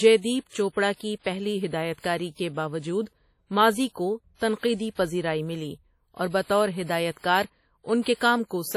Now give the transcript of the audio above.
جے دیپ چوپڑا کی پہلی ہدایتکاری کے باوجود، ماضی کو تنقیدی پذیرائی ملی اور بطور ہدایت کار ان کے کام کو